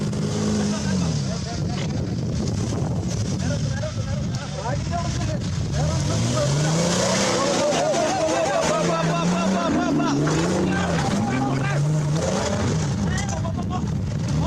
Hayırlı olsun. Devamlı olsun.